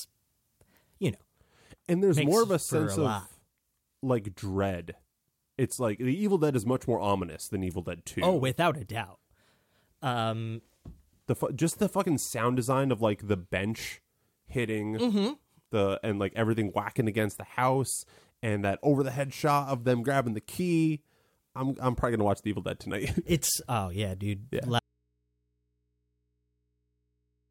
you know. And there's more of a sense a of like dread. It's like the Evil Dead is much more ominous than Evil Dead 2. Oh, without a doubt. Um, the fu- just the fucking sound design of like the bench hitting mm-hmm. the and like everything whacking against the house and that over the head shot of them grabbing the key I'm I'm probably gonna watch The Evil Dead tonight. it's oh yeah, dude. Yeah. Last